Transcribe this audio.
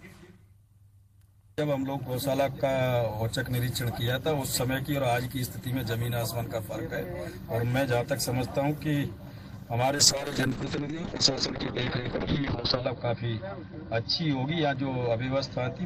जब हम लोग गौशाला का औचक निरीक्षण किया था उस समय की और आज की स्थिति में जमीन आसमान का फर्क है और मैं जहाँ तक समझता हूँ कि हमारे सारे जनप्रतिनिधि और प्रशासन की देखरेख में ये गौशाला काफी अच्छी होगी या जो अव्यवस्था थी